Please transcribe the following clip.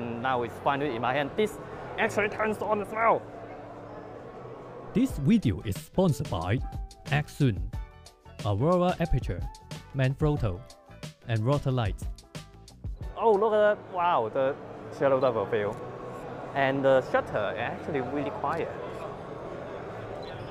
now it's finally in my hand. This actually turns on as well. This video is sponsored by Accsoon, Aurora Aperture, Manfrotto, and Rotolight. Oh, look at that. Wow, the shadow double feel. And the shutter are actually really quiet.